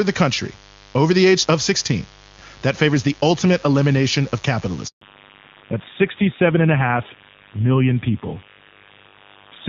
of the country over the age of 16 that favors the ultimate elimination of capitalism. That's 67.5 million people.